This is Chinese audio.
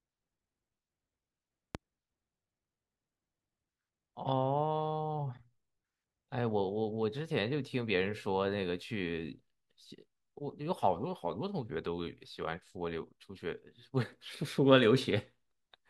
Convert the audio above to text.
哦，哎，我我我之前就听别人说那个去西，我有好多好多同学都喜欢出国留出去，不是出国留学，